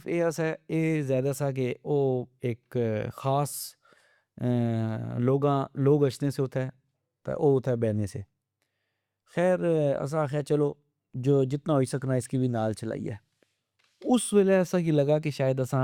اے ذئدا سا کہ او اک خاص لوگا لوگ اچھنے سے تہ او اتھہ بینے سے ۔خیر اسا آکھیا جتنا ہوئی سکنا اسکی وی نال چلائیہ ۔اس الہ اسا کی لگا کہ اے اسا